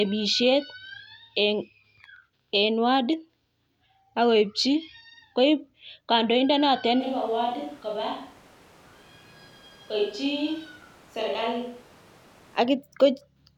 temsiet en wardit ak koipchi, koip kondoindonoti nebo wardit koba koipchi serkali